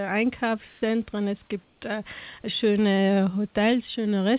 Einkaufszentren, es gibt äh, schöne Hotels, schöne